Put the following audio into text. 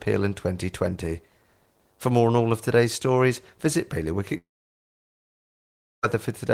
appeal in 2020. For more on all of today's stories, visit bailiwickexpress.com. weather for today